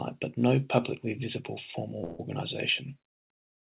but no publicly visible formal organisation.